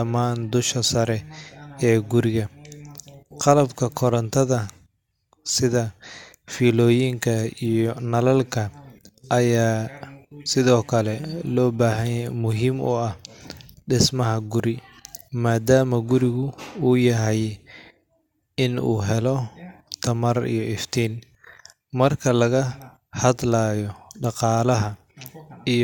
dhammaan dusha sare ee gidaarka. Qalabka korontada sida fiilooyinka iyo nalalka ayaa sidoo kale muhiim u ah dhismaha guri, maadaama gurigu u baahan yahay in uu helo tamar iyo iftiin. Marka laga hadlayo daaqadaha iyo